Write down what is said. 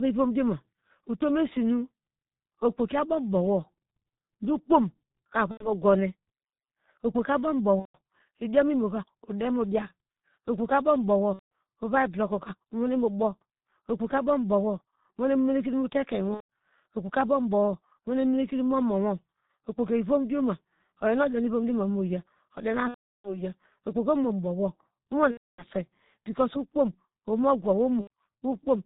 vpheyi iphom dioma tom sinu okpoki abom bowo dokpom kapha gwione okpoki ambo bowo idiom ino ka ude mo diye okpoki abom obowo ophan blocko ka owane mobow okpoki abow bowo inuwan ne mene keinim mu omowo okpoki abow bowo mowane mene kinu mo ekein wo okpoki ivom dioma okpoki no oyolu nu ya opoki abom obowo okpon